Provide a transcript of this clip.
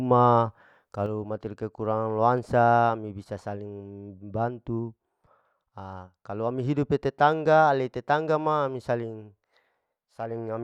duma kalu matil kekurangan lohansa ami bisa saling membantu ha kalau ami hidup'e tetangga ale tetangga ma ami saling, saling